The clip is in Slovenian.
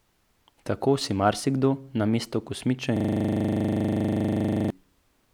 Tako si marsikdo na mesto kosmičev